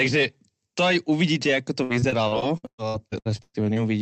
Takže to aj uvidíte, ako to vyzeralo, uh, respektíve neuvidíte,